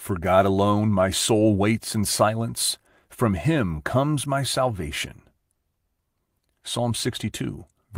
For God alone my soul waits in silence. From him comes my salvation. Psalm 62,